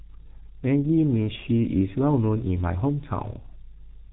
Mugi Meshi is well known in my hometown